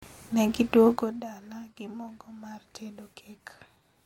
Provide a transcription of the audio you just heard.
negiduogo dala gi mogo mar tedo kek